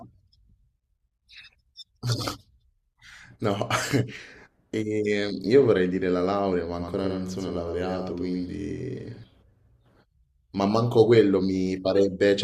No, E io vorrei dire la laurea, ma ancora non sono laureato, quindi... Ma manco quello mi farebbe,